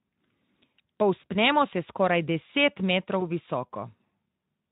Povzpnemo se skoraj deset metrov visoko.